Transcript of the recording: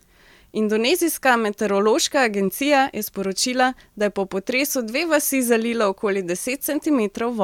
Indonezijska meteorološka agencija je sporočila, da je po potresu dve vasi zalilo okoli deset centimetrov